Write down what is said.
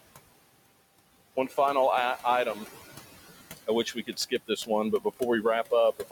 One final item, I wish we could skip this one, but before we wrap up, the